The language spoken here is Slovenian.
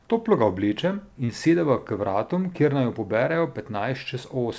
Toplo ga oblečem in sedeva k vratom, kjer naju poberejo petnajst čez